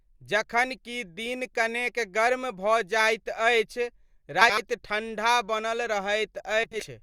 जखन कि दिन कनेक गर्म भऽ जाइत अछि, राति ठण्ढा बनल रहैत अछि।